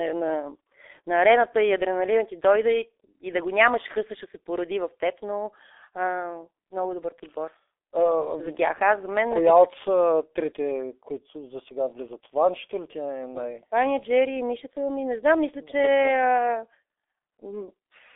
на, на арената и адреналина ти дойде и, и да го нямаш хъса ще се породи в теб, но а, много добър подбор. А, за тях. Аз за мен. Коя нали, от са трите, които за сега влизат? Ванчето ли тя е най. Ваня, Джери и Мишето ми, не знам, мисля, че. А...